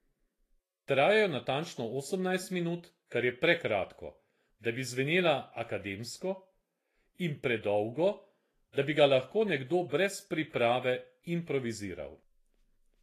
Trajajo natančno osemnajst minut, kar je prekratko, da bi zvenela akademsko, in predolgo, da bi ga lahko nekdo brez priprave improviziral.